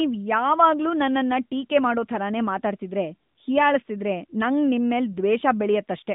ನೀವ್‌ ಯಾವಾಗ್ಲೂ ನನ್ನನ್ನ ಟೀಕೆ ಮಾಡೋ ಥರನೇ ಮಾತಾಡ್ತಿದ್ರೆ, ಹೀಯಾಳಿಸ್ತಿದ್ರೆ ನಂಗ್‌ ನಿಮ್ಮೇಲ್‌ ದ್ವೇಷ ಬೆಳ್ಯತ್ತಷ್ಟೇ.